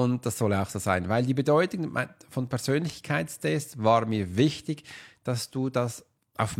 und das soll auch so sein, weil die Bedeutung von Persönlichkeitstests war mir wichtig, dass du das auf